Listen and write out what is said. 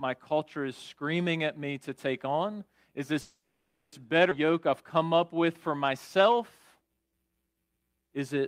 my culture is screaming at me to take on? Is this better yoke I've come up with for myself? Is it